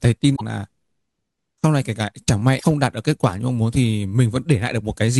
thầy tin là sau này kể cả chẳng may không đạt được kết quả như mong muốn thì mình vẫn để lại được một cái gì